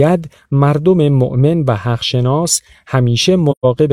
باید مردم مؤمن و شناس همیشه مراقب